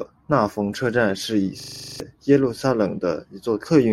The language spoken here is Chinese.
·纳冯车站是以色列耶路撒冷的一座客运